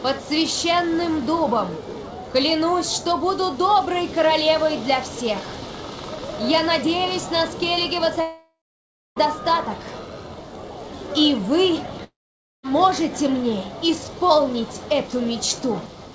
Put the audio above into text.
под священным дубом, клянусь, что буду доброй королевой для всех. Я надеюсь, на Скеллиге воцарятся достаток. И вы поможете мне исполнить эту мечту.